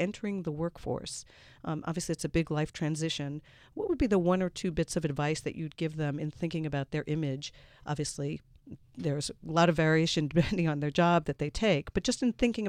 entering the workforce, um, obviously it's a big life transition. What would be the one or two bits of advice that you'd give them in thinking about their image? Obviously, there's a lot of variation depending on their job that they take, but just in thinking